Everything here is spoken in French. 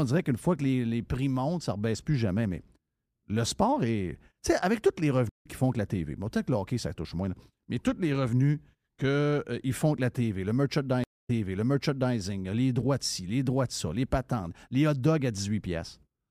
on dirait qu'une fois que les, prix montent, ça ne rebaisse plus jamais. Mais le sport est. Tu sais, avec tous les revenus qu'ils font que la TV, bon, que le hockey, ça touche moins, mais tous les revenus qu'ils euh, font que la TV, le merchandising, les droits de ci, les droits de ça, les patentes, les hot dogs à 18 pièces